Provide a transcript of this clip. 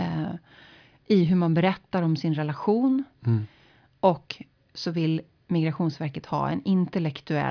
Eh, I hur man berättar om sin relation. Mm. Och så vill Migrationsverket ha en intellektuell